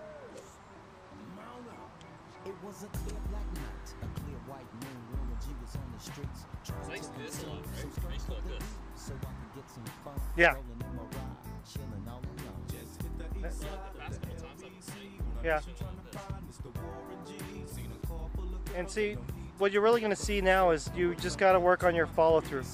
it was a clear black night, a clear white moon Warren G was on the streets. So I could get some fun yeah. rolling in my ride, chilling all alone. Just hit the east side Yeah. And see, what you're really going to see now is you just got to work on your follow through.